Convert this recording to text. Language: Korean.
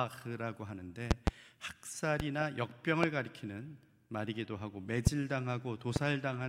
마바흐라고 하는데 학살이나 역병을 가리키는 말이기도 하고 매질당하고 도살당하는